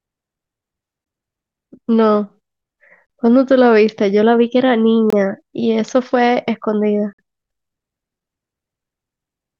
No. ¿Cuándo tú la viste? Yo la vi que era niña y eso fue escondida.